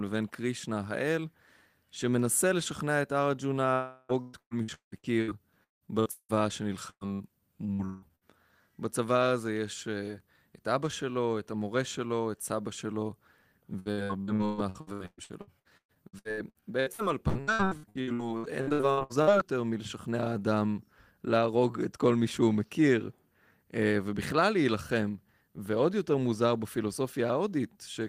לבין קרישנה האל, שמנסה לשכנע את ארג'ונה את כל מי שהוא מכיר בצבא שנלחם מולו. בצבא הזה יש את אבא שלו, את המורה שלו, את סבא שלו, והרבה מאוד מהחברים שלו. ובעצם על פניו, כאילו, אין דבר מוזר יותר מלשכנע אדם להרוג את כל מי שהוא מכיר, אה, ובכלל להילחם. ועוד יותר מוזר בפילוסופיה ההודית,